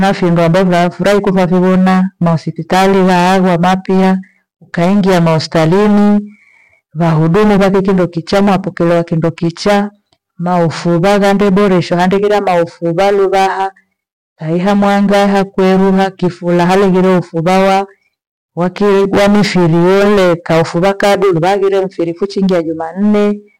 findo ambavo vaafurahi kuvavivona mahospitali ghaaghwa mapya. Ukaingia mahospitalini wahudumu vaki kindo kichaa mwapokelewa kindo kichaa. Mahufugha ghande boreshwa handikira mahufugha luvaha haia Mwanga hakweru ha kifula haleghiro ufubawa wakiele wamifiri yole khaufugha kadu vaghire mchirifu chingi ya jumanne.